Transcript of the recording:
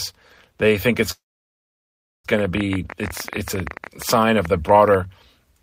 they think it's going to be it's it's a sign of the broader